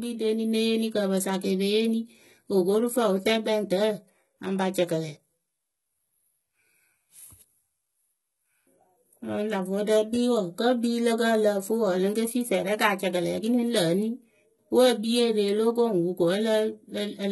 kpii rɨ ɖeeni née yee eni kǝ pǝ sa ke pe yeeni oko ko rɨ fǝŋ o tɛkpɛŋtɛ a lɨŋ pa cɛkɛlɛ mɨŋ lä vɔɖǝ ekpii wǝǝ kǝ́ e kpii lǝ kǝ ǝ lǝ ǝ fɨ wǝǝ lǝ kǝ ǝ lǝ ǝfɨ wǝǝ ǝ lɨŋ ke fii fɛɛ rɛ ka cɛkɛlɛ ekini ŋ́ lǝ eni. We e kpii ere lóo ko ŋ wɨ ko wǝ́ ǝ